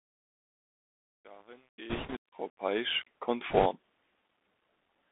Darin gehe ich mit Frau Peijs konform.